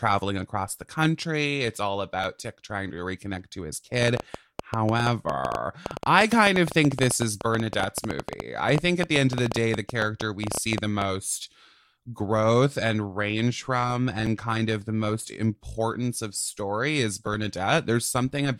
traveling across the country. It's all about Tick trying to reconnect to his kid. However, I kind of think this is Bernadette's movie. I think at the end of the day, the character we see the most growth and range from and kind of the most importance of story is Bernadette. There's something